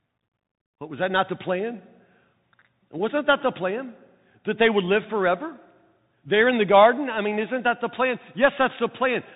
But was that not the plan? Wasn't that the plan? That they would live forever? There in the garden? I mean, isn't that the plan? Yes, that's the plan.